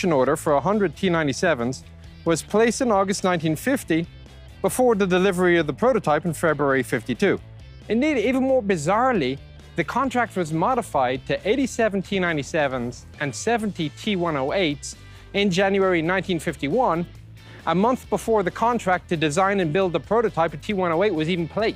order for 100 T-97s was placed in August 1950 before the delivery of the prototype in February 52. Indeed, even more bizarrely, the contract was modified to 87 T97s and 70 T108s in January 1951, a month before the contract to design and build the prototype of T108 was even